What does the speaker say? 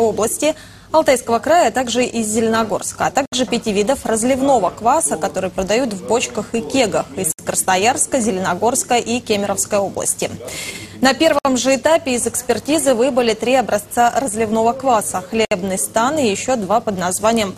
области, Алтайского края, а также из Зеленогорска, а также пяти видов разливного кваса, который продают в бочках и кегах из Красноярска, Зеленогорска и Кемеровской области. На первом же этапе из экспертизы выбыли три образца разливного кваса – хлебный стан и еще два под названием